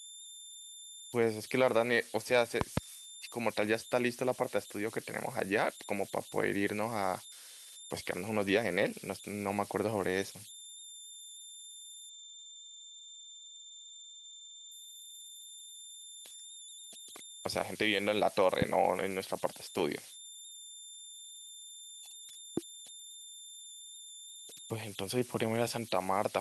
Pues es que la verdad, ni- o sea, se- s- como tal ya está lista la parte de estudio que tenemos allá, como para poder irnos a, pues quedarnos unos días en él. No, es- no me acuerdo sobre eso. O sea, gente viviendo en la torre, no en nuestra parte de estudio. Pues entonces podríamos ir a Santa Marta,